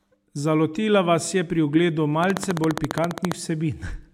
Zalotila vas je pri ogledu malce bolj pikantnih vsebin.